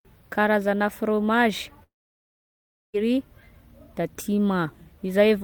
Karazana fromage: rit, da teama, izay avao